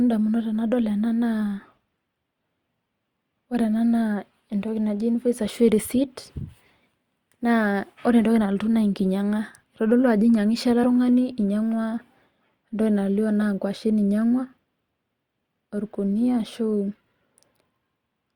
indamunot naa ore ena naa erisiti inyangishe ele tungani ingwashen olkunuyia